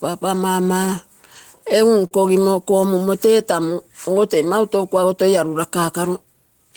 papa, mama egu nkogimo kommumo tee tamu ogo tee maitou kuago toi arurakaro